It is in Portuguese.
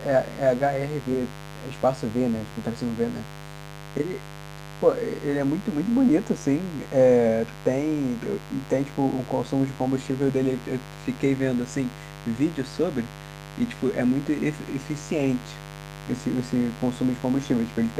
é, é HRV, é espaço V, né? Tipo, tracinho V, né? Ele, Pô, ele é muito, muito bonito, assim. É, tem, e tem, tipo, um consumo de combustível dele. Eu eu fiquei vendo, assim, vídeos sobre, e, tipo, é muito ef- eficiente esse, esse consumo de combustível. Tipo, ele